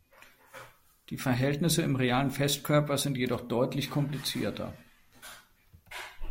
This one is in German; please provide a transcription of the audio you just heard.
Die Verhältnisse im realen Festkörper sind jedoch deutlich komplizierter.